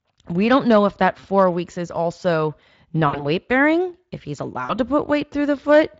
we don't know if that four weeks is also non weight bearing, if he's allowed to put weight through the foot.